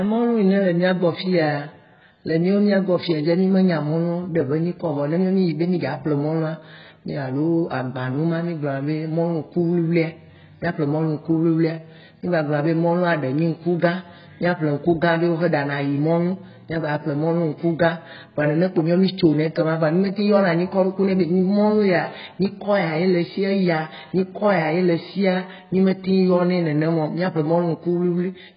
mɔlu yi ne le mìagbɔ fiya, le mìɔ mìa gbɔ fiya, mì me yna mɔlu ɖe be ŋkɔ o. Vɔ ne mì yi be mì dza ƒle mɔlua, alo agbanu ma, mì gblɔna be mɔlu ŋku wluiwluia, mìa ƒle mɔlu ŋku wluiwluia. Mì gba gblɔna be mɔlua ɖe nye ŋkugã, mìaƒle ŋkugã be wotsɔ ɖana ayimɔlu, mìa gba ƒle mɔlu ŋkugã, kpoa nene kpo mì tsonɛ keŋ ma vɔa mì me tem yɔna ŋkɔ ɖekpe nɛ be mɔlu ya ŋkɔ ya nyikɔ ya ye le esi, eya nyikɔ ya ye le asia, mì me teŋ yɔnɛ nenema o. Mìaƒle mɔlu ŋku wluiwlui,